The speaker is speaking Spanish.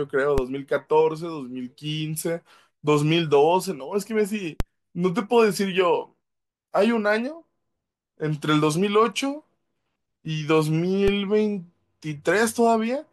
yo creo, dos dos mil mil catorce, dos mil quince, dos mil doce. ¿no? Es que Messi, no te puedo decir yo Hay un año, entre el 2008 y 2023 todavía,